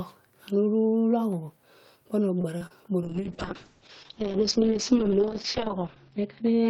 oruologh pana obara iban neru esi narota osioghon